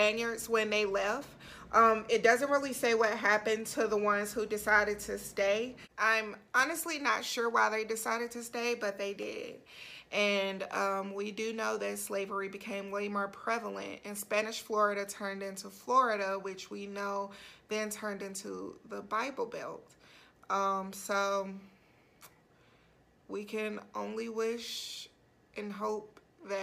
Spaniards when they left. Um, it doesn't really say what happened to the ones who decided to stay. I'm honestly not sure why they decided to stay, but they did. And um, we do know that slavery became way more prevalent and Spanish Florida turned into Florida, which we know then turned into the Bible Belt. Um, so we can only wish and hope